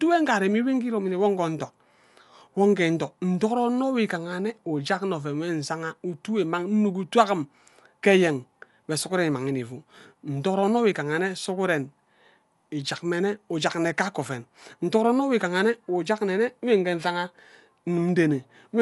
nwo gai rani nwo ije iromi nne wo ngor ndort wo nke ndort ndo wo onno nwo iguha nne ujak oven nwo nza ghe utu nwo mmang nnuk utu agim ke enyeng wo sughuren imang nne ifu ndo onno wo igaha nne sughuren ijak mme nne ujak nne kake oven ndort onno nwo igaha nne ujak nne nne wo nghe nzaga ndim ndene wo